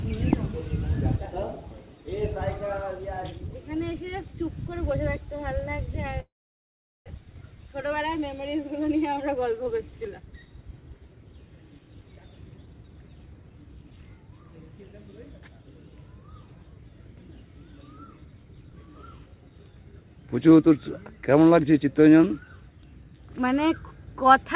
এখানে এসে চুপ করে বসে থাকতে ভালো লাগছে আর ছোটবেলার মেমোরিজগুলো নিয়ে আমরা গল্প করছিলাম প্রচুর তোর কেমন লাগছে চিত্তরঞ্জন মানে কথায়